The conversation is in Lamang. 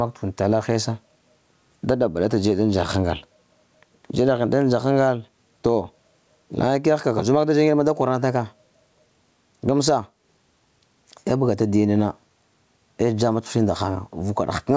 mak und tala hesa, da ɗaba-ɗata dzeɗ daŋ dzahaŋgal, dzeɗa hini daŋ dza haŋgal, to laŋa kegh ka ka dzuwa mak da dzaŋeɗ ma da kwara na taka gəmsa eh bəga ta dey nana eh dzama cuhuri ndahaŋ vukaɗ ghəkəna